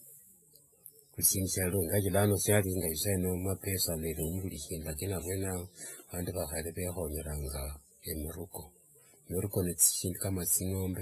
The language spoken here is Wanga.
vuri sindu siario ingawaje nano shaiari ngiisaino mapesa nkarivurishindu lakini avuene ao vandu vakhare vekhonyeranga emiruko, miruko nithishindu kama thingombe,